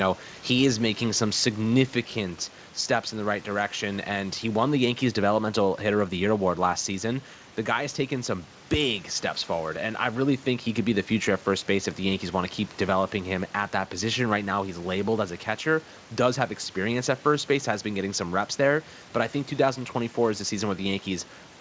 know, he is making some significant steps in the right direction, and he won the Yankees Developmental Hitter of the Year award last season. The guy has taken some big steps forward. And I really think he could be the future at first base if the Yankees want to keep developing him at that position. Right now, he's labeled as a catcher, does have experience at first base, has been getting some reps there. But I think 2024 is the season where the Yankees